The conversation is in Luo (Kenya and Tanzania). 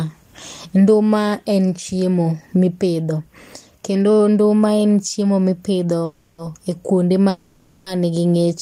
nduma en chiemo mipidho, kendo nduma en chiemo mipidho e kwonde ma nigi ng'ich